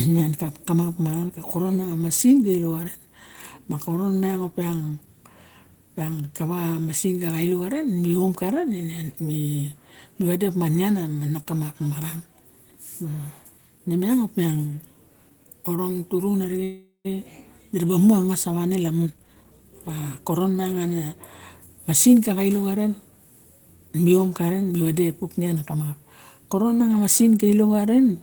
koron miang a masin ge eilo xaren. ma koron miang op mian, piang kava a masin ga eilo xaren mi om karen, ine mi vade op ma anian na kamap maran. Ine miang op miang orong turung arixe di ra bamu angas a vaine. lamun a koron miang ana a masin ka ga eilo karen, miom mi vade a puk nian na kamap. Koron miang a masin ga ilo xaren.